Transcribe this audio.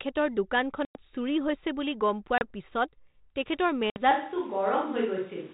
তেখেতৰ দোকানখনত চুৰি হৈছে বুলি গম পোৱাৰ পিছত তেখেতৰ মেজাজটো গৰম হৈ গৈছিল।